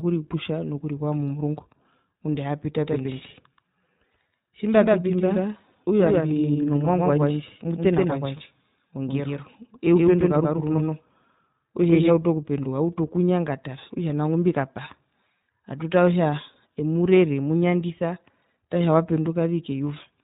okuriputja nokurikoha momurungu ngunda ehapita pendje, tjimbapiti mba okutja mbi mbinomwangu wandje omutena kwandje ongero eye upenduka rukuru noho okutja tjautu okupenduka uuta okunyangatara okutja nao ongumbikapaha atutaa kutja emurere emunyandisa etaa kutja wapendukavi keyuva,